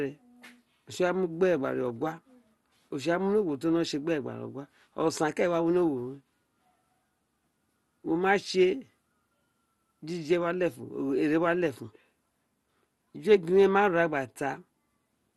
ori tse wa mu gbere gba re ogua oritse wa munr owo ti uwo ni tse gba re ogua osan kerenfo ka wino owo we wo̱ má tse jije wa lefun jì je wa lefun eju égn we ma ra gba taa